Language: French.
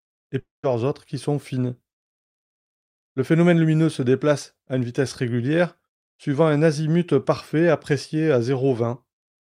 et plusieurs autres qui sont fines. Le phénomène lumineux se déplace à une vitesse régulière, suivant un azimut parfait apprécié à 0,20.